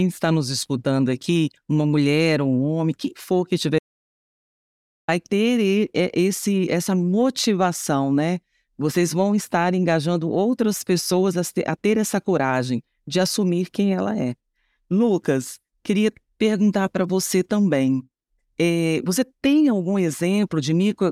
está nos escutando aqui, uma mulher, um homem, quem for que estiver vai ter é, esse, essa motivação, né? Vocês vão estar engajando outras pessoas a ter essa coragem de assumir quem ela é. Lucas, queria perguntar para você também. É, você tem algum exemplo de